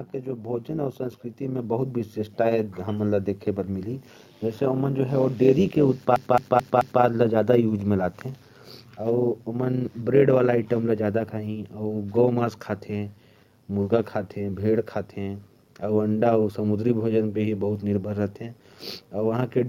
के लोगों का मुख्य आहार डेयरी आइटम्स होते हैं, जैसे ब्रेड और मांसाहारी भोजन, जैसे गौमांस और मुर्गा। और वहां के